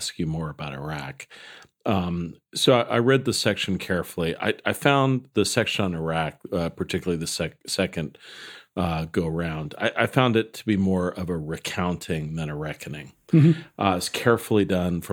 ask you more about Iraq. Um, so I, I, read the section carefully. I, I, found the section on Iraq, uh, particularly the sec- second, uh, go around. I, I, found it to be more of a recounting than a reckoning. Mm-hmm. Uh, it's carefully done from